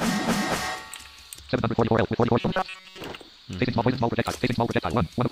with forty-four shielded shots. Facing small poison small projectile. Facing small projectile. One. One of